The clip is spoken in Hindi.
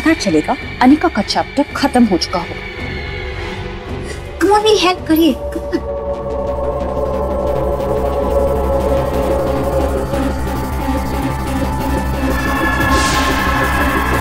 पता चलेगा अनिका का चैप्टर खत्म हो चुका होगा कमोन मेरी हेल्प करिए